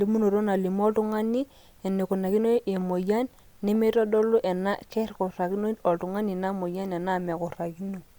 elimunoto nalimu oltung'ani eneikunakino emweyian nemeitodolu enaa kekurakino oltung'ani ina mweyian enaa mekurakino